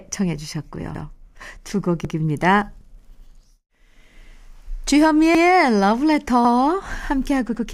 청해 주셨고요. 두 곡입니다. 주현미의 러브레터 함께하고